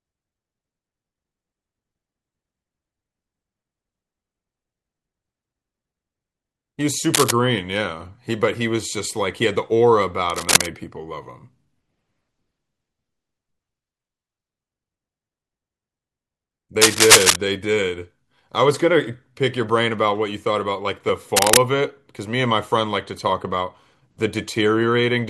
He was super green, yeah. He but he was just like he had the aura about him that made people love him. They did. They did. I was gonna pick your brain about what you thought about like the fall of it, because me and my friend like to talk about the deteriorating